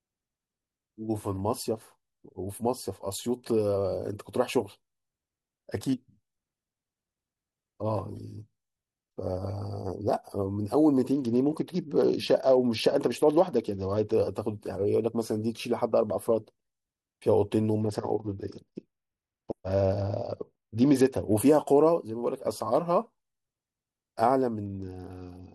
وفي المصيف وفي مصيف اسيوط آه، انت كنت رايح شغل اكيد اه يعني ف- لا من اول 200 جنيه ممكن تجيب شقه ومش شقه انت مش هتقعد لوحدك يعني لو هت- هتاخد يقول لك مثلا دي تشيل لحد اربع افراد فيها اوضتين نوم مثلا او اوضه ضيقة. آه دي ميزتها وفيها قرى زي ما بقول لك اسعارها اعلى من آه،